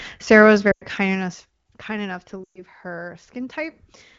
Sarah was very kind enough kind enough to leave her skin type.